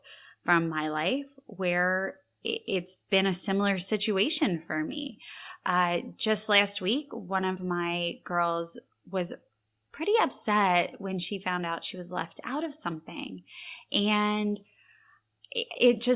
from my life where it's been a similar situation for me. Uh, just last week, one of my girls was pretty upset when she found out she was left out of something. And it just